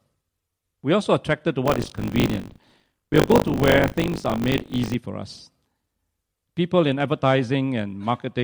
We're also attracted to what is convenient. We'll go to where things are made easy for us. People in advertising and marketing,